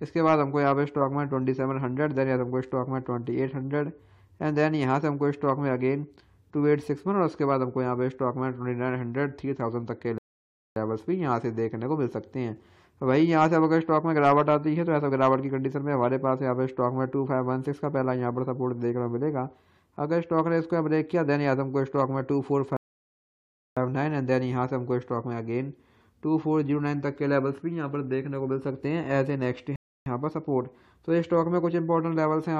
इसके बाद हमको यहाँ पे स्टॉक में ट्वेंटी सेवन हंड्रेड देन यहाँ हमको स्टॉक में twenty eight hundred and then यहाँ से हमको स्टॉक में again two eight six one और उसके बाद हमको यहाँ पे स्टॉक में twenty nine hundred three thousand तक के लेवल्स भी यहाँ से देखने को मिल सकते हैं वही यहाँ से अब अगर स्टॉक में गिरावट आती है तो ऐसा गिरावट की कंडीशन में हमारे पास यहाँ पे स्टॉक में टू फाइव वन सिक्स का पहला यहाँ पर सपोर्ट देखने को मिलेगा अगर स्टॉक ने इसको ब्रेक किया देन यहाँ से हमको स्टॉक में two four five nine and then यहाँ से हमको स्टॉक में again two four zero nine तक के लेवल्स भी यहाँ पर देखने को मिल सकते हैं एज ए नेक्स्ट यहाँ पर सपोर्ट तो ये स्टॉक में कुछ इंपॉर्टेंट लेवल्स हैं